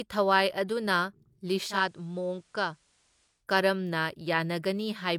ꯊꯋꯥꯢ ꯑꯗꯨꯅ ꯂꯤꯁꯥꯗ ꯃꯣꯡꯛꯀ ꯀꯔꯝꯅ ꯌꯥꯅꯒꯅꯤ